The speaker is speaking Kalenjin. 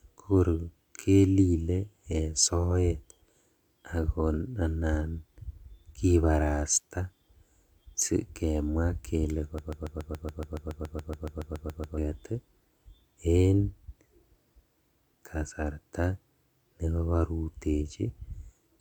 kokor kelile en soet anan kibarasta sikemwaa kele icheket ii en kasarta nekokorutechi